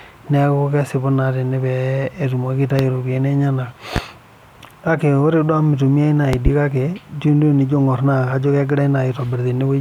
id neeku kesipu naa petumoki aitau eropiani enyena kake ore naa amu mitumiai id kake tenijo naa aing'or kajo kegirai aitobir tene